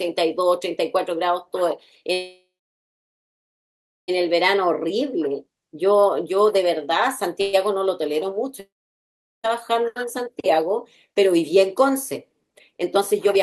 treinta treinta y dos, treinta y cuatro grados todo en el verano horrible. Yo, yo de verdad Santiago no lo tolero mucho, trabajando en Santiago, pero vivía en Conce. Entonces yo